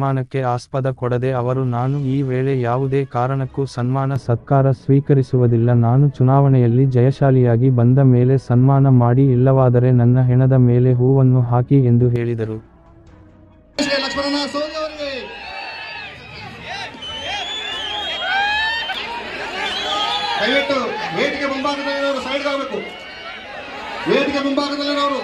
ಸನ್ಮಾನಕ್ಕೆ ಆಸ್ಪದ ಕೊಡದೆ ಅವರು ನಾನು ಈ ವೇಳೆ ಯಾವುದೇ ಕಾರಣಕ್ಕೂ ಸನ್ಮಾನ ಸತ್ಕಾರ ಸ್ವೀಕರಿಸುವುದಿಲ್ಲ ನಾನು ಚುನಾವಣೆಯಲ್ಲಿ ಜಯಶಾಲಿಯಾಗಿ ಬಂದ ಮೇಲೆ ಸನ್ಮಾನ ಮಾಡಿ ಇಲ್ಲವಾದರೆ ನನ್ನ ಹೆಣದ ಮೇಲೆ ಹೂವನ್ನು ಹಾಕಿ ಎಂದು ಹೇಳಿದರು ದಯವಿಟ್ಟು ವೇದಿಕೆ ಮುಂಭಾಗದಲ್ಲಿ ಸೈಡ್ వేదిక ముంబాకు వెళ్ళినవారు